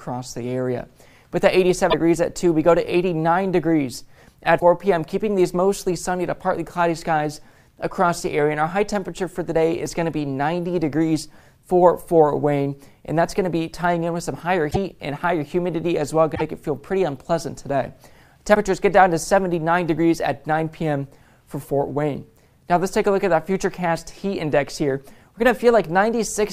across the area. With that 87 degrees at 2, we go to 89 degrees at 4 p.m., keeping these mostly sunny to partly cloudy skies across the area. And our high temperature for the day is going to be 90 degrees for Fort Wayne. And that's going to be tying in with some higher heat and higher humidity as well, going make it feel pretty unpleasant today. Temperatures get down to 79 degrees at 9 p.m. for Fort Wayne. Now let's take a look at that Futurecast heat index here. We're going to feel like 96